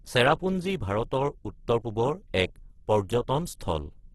চেৰাপুঞ্জি ভাৰতৰ উত্তৰ-পূবৰ এক পৰ্যটন স্থল।